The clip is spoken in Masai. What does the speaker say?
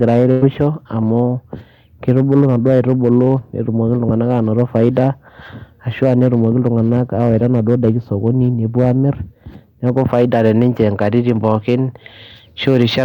nagirai airemisho, amu kitubulu naduo aitubulu netumoki iltung'anak anoto faida ashu a netumoki iltung'anak awaita naduo daiki sokoni nepuo aamir. Neeku faida te ninje nkatitin pookin ashu rishat